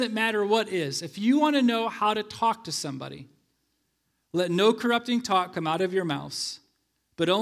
matter what is. If you want to know how to talk to somebody, let no corrupting talk come out of your mouths, but